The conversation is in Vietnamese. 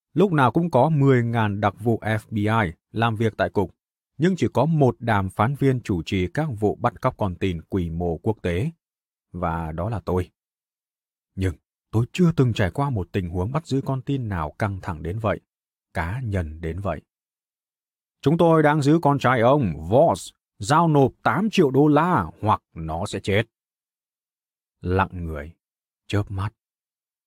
Lúc nào cũng có 10.000 đặc vụ FBI làm việc tại cục, nhưng chỉ có một đàm phán viên chủ trì các vụ bắt cóc con tin quy mô quốc tế. Và đó là tôi. Nhưng tôi chưa từng trải qua một tình huống bắt giữ con tin nào căng thẳng đến vậy, cá nhân đến vậy. Chúng tôi đang giữ con trai ông, Voss, giao nộp 8 triệu đô la hoặc nó sẽ chết. Lặng người, chớp mắt.